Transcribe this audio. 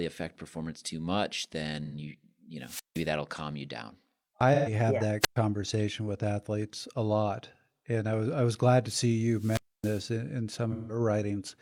affect performance too much, then you you that'll calm you down. I have yeah. that conversation with athletes a lot and I was I was glad to see you in, in some writings